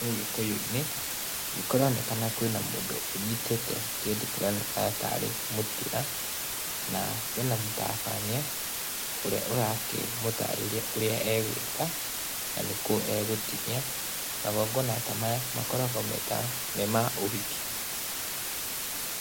ũgĩkũyũ-inĩ, nĩ kũronekana kwĩna mũndũ ũnyitĩte kĩndũ kĩronekana tarĩ mũtura, na kwĩna mũtabania, ũrĩa ũrakĩmũtarĩria ũrĩa egwĩka, na nĩ kũ egũtinia, magongona ta maya makoragwo me ta, me ma ũhiki